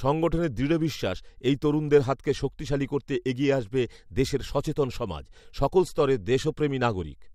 সংগঠনের দৃড় বিশ্বাস এই তরুনদের হাতকে শক্তিশালী করতে এগিয়ে আসবে দেশের সচেতন সমাজ , সকল স্তরের দেশপ্রেমী নাগরিক